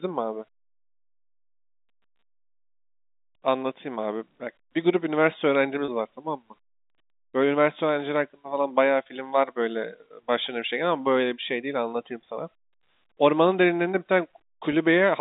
mi abi? Anlatayım abi. Bak, bir grup üniversite öğrencimiz var tamam mı? Böyle üniversite öğrencileri hakkında falan bayağı film var böyle e, başlarına bir şey gelen ama böyle bir şey değil anlatayım sana. Ormanın derinlerinde bir tane kulübeye